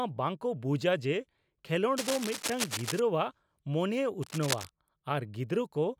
ᱵᱟᱝ ᱠᱚ ᱵᱩᱡᱟ ᱡᱮ, ᱠᱷᱮᱞᱳᱰ ᱫᱚ ᱢᱤᱫᱴᱟᱝ ᱜᱤᱫᱽᱨᱟᱣᱟᱜ ᱢᱚᱱᱮᱭ ᱩᱛᱱᱟᱹᱣᱟ ᱟᱨ ᱜᱤᱫᱽᱨᱟᱹ ᱠᱚ